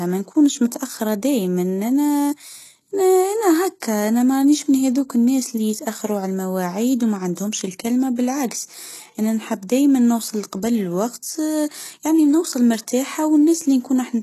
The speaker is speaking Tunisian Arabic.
مانكونش متاخره دائما أننا هكا أنا مانيش من هذوك الناس إللي يتاخروا علي المواعيد ومعندهمش الكلمه بالعكس أنا نحب ديماً نوصل قبال الوقت يعني نوصل مرتاحه والناس إللي نكونا